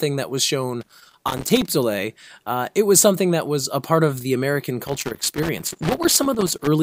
that was shown on tape delay, uh, it was something that was a part of the American culture experience. What were some of those early